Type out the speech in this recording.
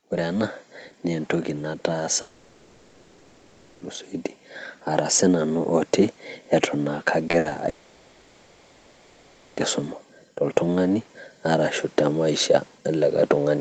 ore ena naa entoki nataasa tulusoitie, ara sii nanu oti eton aa kagira enkisuma to oltung`ani arashu te maisha elikae tung`ani